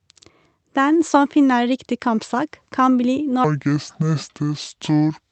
Den som finner riktig kampsak, kan bli Norges neste storparti.